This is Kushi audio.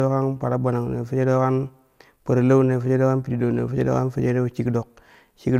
kan paragbanang, naa fejereu kan parilau, naa fejereu kan pididau, naa fejereu kan fejereu, shik ɗok. Shik